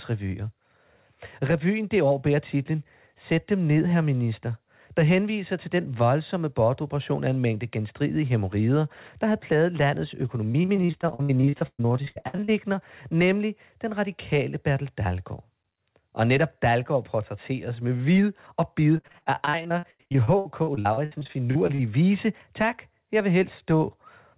revyer. Revyen det år bærer titlen Sæt dem ned, herr minister, der henviser til den voldsomme bortoperation af en mængde genstridige hæmorider, der havde plaget landets økonomiminister og minister for nordiske anlægner, nemlig den radikale Bertel Dalgaard. Og netop Dalgaard portrætteres med vid og bid af Ejner i H.K. Lauritsens finurlige vise. Tak, jeg vil helst stå,